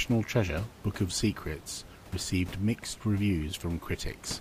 "National Treasure: Book of Secrets" received mixed reviews from critics.